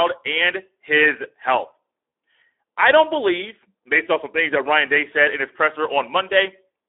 and his health. I don't believe, based off some things that Ryan Day said in his presser on Monday,